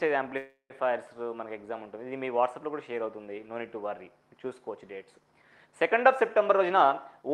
stage amplifiers మనకి exam ఉంటుంది ఇది మీ వాట్సాప్లో కూడా షేర్ అవుతుంది నో నీట్ టు వర్రీ చూసుకోవచ్చు డేట్స్ సెకండ్ ఆఫ్ సెప్టెంబర్ రోజున